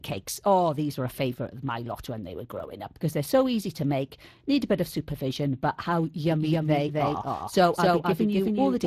cakes. Oh, these were a favourite of my lot when they were growing up because they're so easy to make, need a bit of supervision, but how yummy they are. So I'll be giving you all the